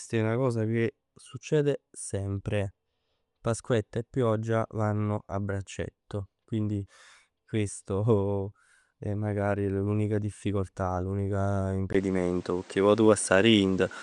è una cosa che succede sempre. Pasquetta e pioggia vanno a braccetto. Quindi questo è magari l'unica difficoltà, l'unico impedimento, pecchè pò tu 'a sta arint.